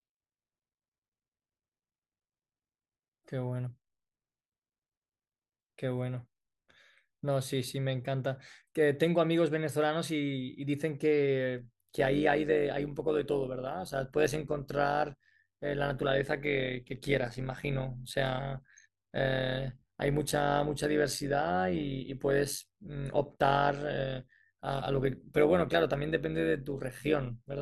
qué bueno, qué bueno. No, sí, sí, me encanta. Que tengo amigos venezolanos y, y dicen que, que ahí hay, de, hay un poco de todo, ¿verdad? O sea, puedes encontrar eh, la naturaleza que, que quieras, imagino. O sea, eh, hay mucha, mucha diversidad y, y puedes mm, optar eh, a, a lo que... Pero bueno, claro, también depende de tu región, ¿verdad?